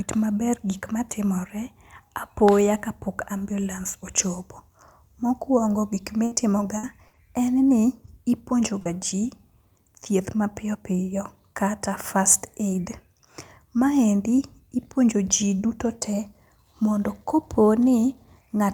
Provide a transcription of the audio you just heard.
maber gik matimore apoya kapok ambulans ochopo. Mokwongo gik mitimoga en ni, ipuonjo ga ji thieth mapiyo piyo kata first aid. Ma endi ipuonjo ji dutote mondo kopo ni ng'ato